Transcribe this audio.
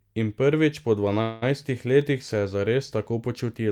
In prvič po dvanajstih letih se je zares tako počutila.